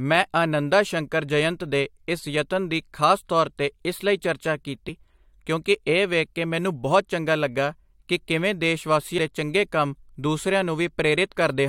ਮੈਂ ਆਨੰਦਾ ਸ਼ੰਕਰ ਜਯੰਤ ਦੇ ਇਸ ਯਤਨ ਦੀ ਖਾਸ ਤੌਰ ਤੇ ਇਸ ਲਈ ਚਰਚਾ ਕੀਤੀ, ਕਿਉਂਕਿ ਇਹ ਵੇਖ ਕੇ ਮੈਨੂੰ ਬਹੁਤ ਚੰਗਾ ਲੱਗਾ ਕਿ ਕਿਵੇਂ ਦੇਸ਼ਵਾਸੀਆਂ ਦੇ ਚੰਗੇ ਕੰਮ ਦੂਸਰਿਆਂ ਨੂੰ ਵੀ ਪ੍ਰੇਰਿਤ ਕਰਦੇ